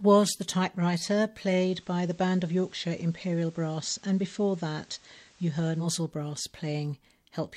was The Typewriter, played by the Band of Yorkshire Imperial Brass, and before that, you heard Mosel Brass playing Help